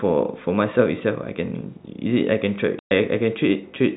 for for myself itself I can use it I can tr~ I I I can treat treat